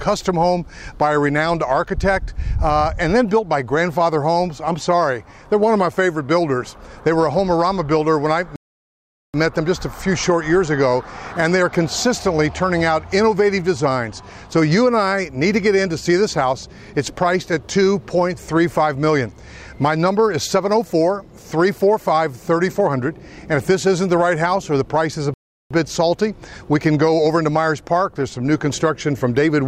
custom home by a renowned architect, uh, and then built by Grandfather Homes. I'm sorry, they're one of my favorite builders. They were a HomeArama builder when I met them just a few short years ago, and they are consistently turning out innovative designs. So you and I need to get in to see this house. It's priced at 2.35 million. My number is 704 345 3400. And if this isn't the right house or the price is a bit salty, we can go over into Myers Park. There's some new construction from David